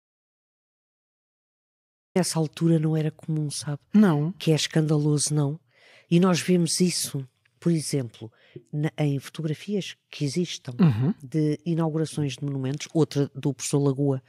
nessa altura não era comum, sabe? Não. Que é escandaloso, não. E nós vemos isso, por exemplo, na, em fotografias que existam uhum. de inaugurações de monumentos. Outra do professor Lagoa